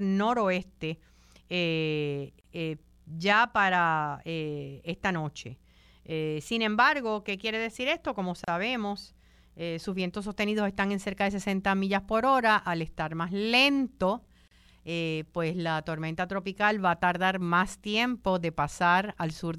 noroeste eh, ya para eh, esta noche. Eh, sin embargo, ¿qué quiere decir esto? Como sabemos, eh, sus vientos sostenidos están en cerca de 60 millas por hora. Al estar más lento, pues la tormenta tropical va a tardar más tiempo de pasar al sur